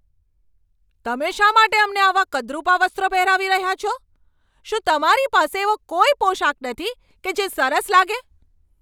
તમે શા માટે અમને આવાં કદરૂપાં વસ્ત્રો પહેરાવી રહ્યા છો? શું તમારી પાસે એવો કોઈ પોશાક નથી કે જે સરસ લાગે?